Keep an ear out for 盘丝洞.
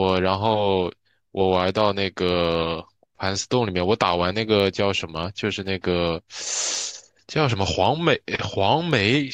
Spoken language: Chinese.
我然后我玩到那个盘丝洞里面，我打完那个叫什么，就是那个叫什么黄梅黄梅